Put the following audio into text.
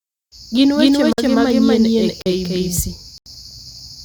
Gin weche mage manyien e k. b. c.